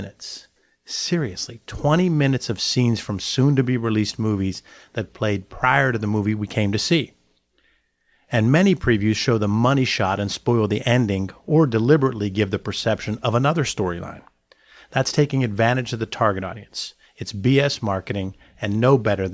minutes. Seriously, 20 minutes of scenes from soon to be released movies that played prior to the movie we came to see. And many previews show the money shot and spoil the ending or deliberately give the perception of another storyline. That's taking advantage of the target audience. It's BS marketing and no better